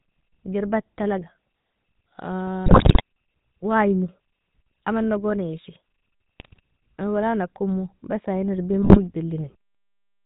girbata galag, waimo amanogon ishi wala nakomo basa iniribin mojbela